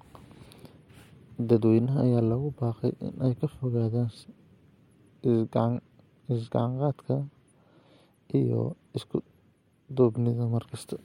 Dadweynaha ayaa loogu baaqay inay ka fogaadaan is-gacan-qaadka iyo isku-duubnida mar kasta.